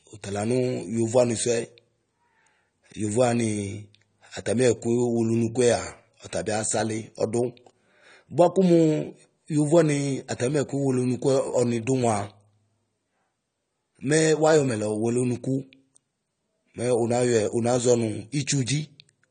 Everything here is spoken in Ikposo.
ɔtala nua yovoani suɛ ;yovoanii ataniɛkuyo welunukuea, ɔtabiasali. Bua kumuru yovoani atanuɛkʋ welunukue ɔnidu mua, mɛɛ wuayɔ mɛ laowelenuku. Mɛ unayɔɛ unaʒɔɛ nu itsudƶi